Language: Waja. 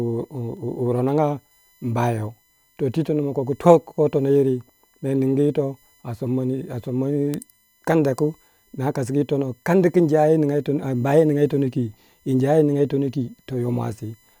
nyinga mbayo, ko tono yiri no ning yito a sommani a sommani kadda ku no kasugu yi tonou, kadda ku mbayo ninga yi tono kwi yi njayo ninga yo tonou kwi yo mwasi